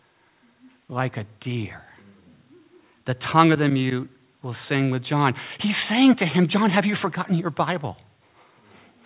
like a deer. The tongue of the mute will sing with John. He's saying to him, John, have you forgotten your Bible?